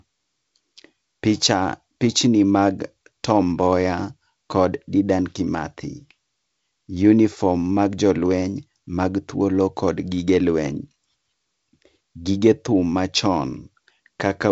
picha b pichni mag Tom Mboya kod Dedan Kimathi. Yunifom mag jolueny mag thuolo kod gige lueny. Gige thum machon, kaka